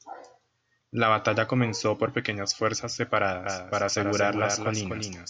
La batalla comenzó por pequeñas fuerzas separadas para asegurar las colinas.